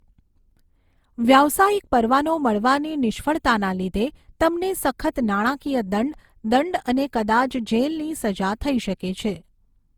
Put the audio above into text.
વ્યવસાયિક પરવાનો મળવાની નિષ્ફળતાના લીધે તમને સખત નાણાકીય દંડ, દંડ અને કદાચ જેલની સજા થઈ શકે છે.